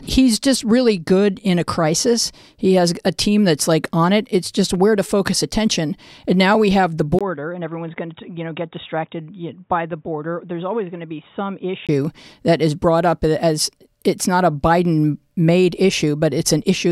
He's just really good in a crisis. He has a team that's like on it. It's just where to focus attention. And now we have the border, and everyone's going to you know get distracted by the border. There's always going to be some issue that is brought up as it's not a Biden made issue, but it's an issue